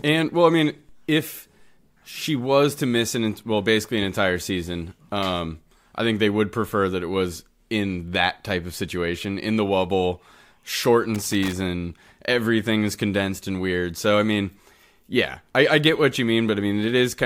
And, well, I mean, if she was to miss an, well, basically an entire season, um, I think they would prefer that it was in that type of situation, in the wobble, shortened season everything's condensed and weird. So I mean, yeah, I, I get what you mean, but I mean it is kind